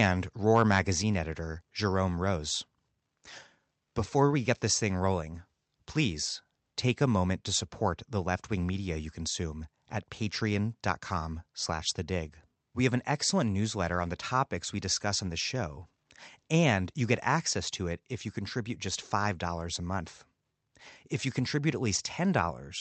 and Roar magazine editor Jerome Roos. Before we get this thing rolling, please take a moment to support the left wing media you consume at patreon.com slash the dig. We have an excellent newsletter on the topics we discuss on the show and you get access to it if you contribute just $5 a month. If you contribute at least $10,